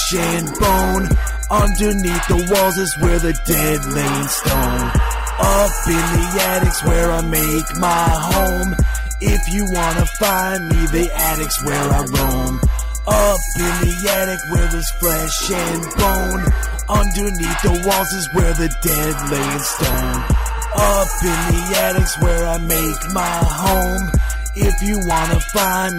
and bone. Underneath the walls is where the dead lay in stone. Up in the attics where I make my home. If you wanna find me, the attic's where I roam. Up in the attic where there's flesh and bone. Underneath the walls is where the dead lay in stone. Up in the attics where I make my home. If you wanna find